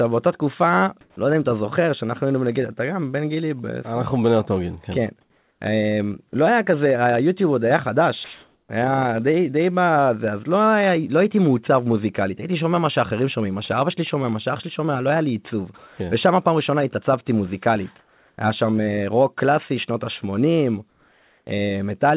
באותה תקופה לא יודע אם אתה זוכר שאנחנו היינו נגיד אתה גם בן גילי אנחנו בני אותו גיל כן. כן. אמ, לא היה כזה היוטיוב עוד היה חדש היה די די בזה אז לא היה לא הייתי מעוצב מוזיקלית הייתי שומע מה שאחרים שומעים מה שאבא שלי שומע מה שאח שלי שומע לא היה לי עיצוב כן. ושם הפעם הראשונה התעצבתי מוזיקלית היה שם אה, רוק קלאסי שנות ה-80 אה,